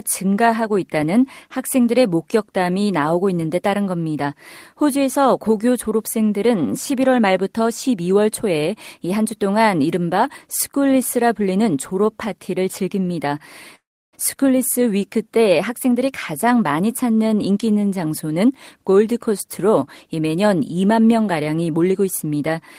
증가하고 있다는 학생들의 목격담이 나오고 있는데 따른 겁니다. 호주에서 고교 졸업생들은 11월 말부터 12월 초에 이 한 주 동안 이른바 스쿨리스라 불리는 졸업 파티를 즐깁니다. 스쿨리스 위크 때 학생들이 가장 많이 찾는 인기 있는 장소는 골드코스트로 매년 2 2만 명가량이 몰리고 있습니다.